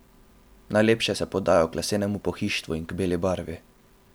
Najlepše se podajo k lesenemu pohištvu in k beli barvi.